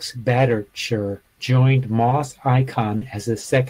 Badertscher joined Moss Icon as a second